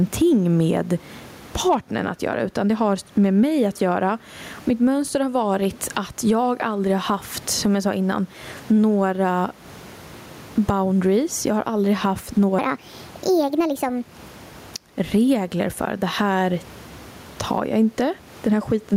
ingenting med partnern att göra utan det har med mig att göra. Mitt mönster har varit att jag aldrig har haft, som jag sa innan, några boundaries. Jag har aldrig haft några egna liksom regler för det här tar jag inte, den här skiten